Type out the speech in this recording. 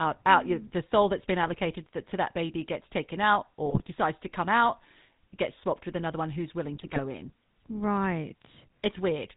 out out mm-hmm. the soul that's been allocated to that baby gets taken out or decides to come out gets swapped with another one who's willing to go in right it's weird